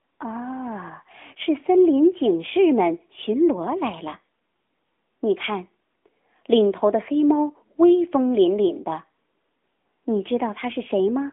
啊，是森林警士们巡逻来了。你看，领头的黑猫威风凛凛的。你知道它是谁吗？